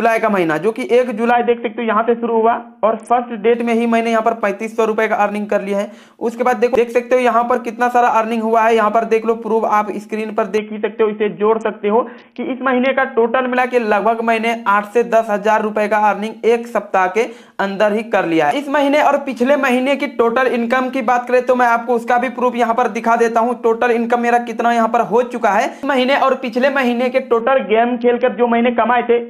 जुलाई का महीना जो कि एक जुलाई देख सकते हो यहाँ से शुरू हुआ और फर्स्ट डेट में ही मैंने यहाँ पर पैंतीस सौ रुपए का अर्निंग कर लिया है उसके बाद देखो देख सकते हो यहाँ पर कितना सारा अर्निंग हुआ है यहाँ पर देख लो प्रूफ आप स्क्रीन पर देख ही सकते हो इसे जोड़ सकते हो कि इस महीने का टोटल मिला के लगभग मैंने आठ से दस हजार रुपए का अर्निंग एक सप्ताह के अंदर ही कर लिया है इस महीने और पिछले महीने की टोटल इनकम की बात करें तो मैं आपको उसका भी प्रूफ यहाँ पर दिखा देता हूँ टोटल इनकम मेरा कितना यहाँ पर हो चुका है इस महीने और पिछले महीने के टोटल गेम खेलकर जो महीने कमाए थे